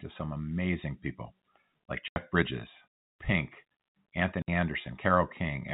to some amazing people like Jeff Bridges, Pink, Anthony Anderson, Carole King,